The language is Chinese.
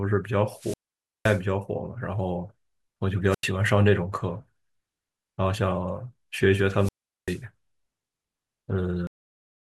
是比较火较火嘛，然后我就比较喜欢上这种课，然后想学一学他嗯，